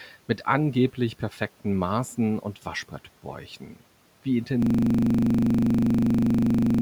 mit angeblich perfekten Maßen und Waschbrettbäuchen. Wie intensiv